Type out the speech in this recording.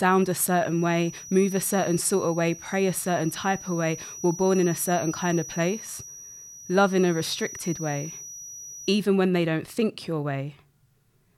sound a certain way, move a certain sort of way, pray a certain type of way, were born in a certain kind of place? Love in a restricted way, even when they don't think your way.